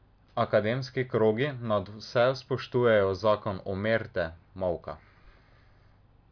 Akademski krogi nadvse spoštujejo zakon omerte, molka.